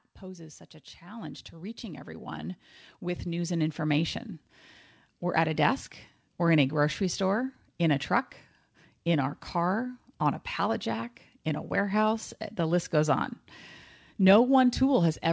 poses such a challenge to reaching everyone with news and information. We're at a desk, we're in a grocery store, in a truck, in our car, on a pallet jack, in a warehouse, the list goes on. No one tool has